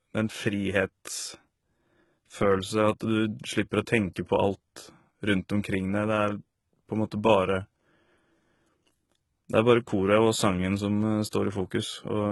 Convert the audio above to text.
en frihetsfølelse, at du slipper å tenke på alt rundt omrking deg, det er på en måte bare det er bare koret og sangen som står i fokus, og...